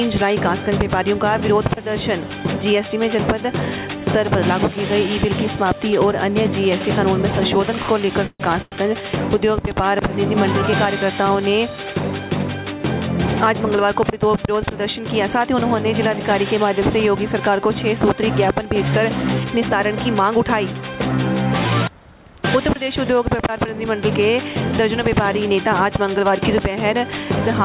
जुलाई कासगंज व्यापारियों का विरोध प्रदर्शन जीएसटी में जनपद स्तर पर लागू की गई ई बिल की समाप्ति और अन्य जीएसटी कानून में संशोधन को लेकर कासगंज उद्योग व्यापार प्रतिनिधिमंडल के कार्यकर्ताओं ने आज मंगलवार को विरोध प्रदर्शन किया साथ ही उन्होंने जिलाधिकारी के माध्यम से योगी सरकार को छह सूत्री ज्ञापन भेजकर निस्तारण की मांग उठाई उत्तर प्रदेश उद्योग व्यापार प्रतिनिधि मंडल के दर्जनों व्यापारी नेता आज मंगलवार की दोपहर सहावर